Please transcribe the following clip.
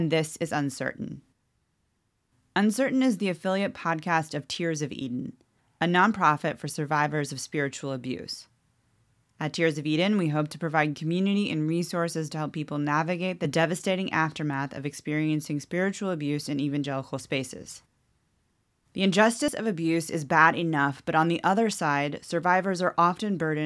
this is Uncertain. Uncertain is the affiliate podcast of Tears of Eden, a nonprofit for survivors of spiritual abuse. At Tears of Eden, we hope to provide community and resources to help people navigate the devastating aftermath of experiencing spiritual abuse in evangelical spaces. The injustice of abuse is bad enough, but on the other side, survivors are often burdened